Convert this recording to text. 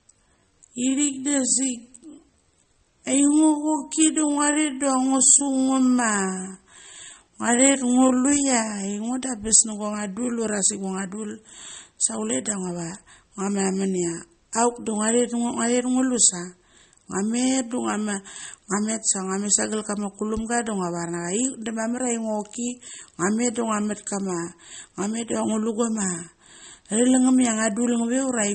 lthik da sa sik aingo choki dangua thet da ngu su ma ngua thet ngu luia aingodabes na guangnga dulura sik guangnga dul, sa chule da ngua vara ngua matha munia aukda ngua thet, da ngua theth da ngu lu sa ngua met du nguama. Ngua met sa ngua met sa gal kamaku lumga da ngua varna cha ia i da ma maria ai ngngochoki, ngua met da ngua mut kama ngua met da ngu lu go ma thalangnungum ia nga dul ngaveta ura chuai